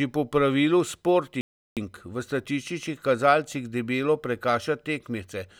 po pravilu Sporting v statističnih kazalcih debelo prekaša tekmece,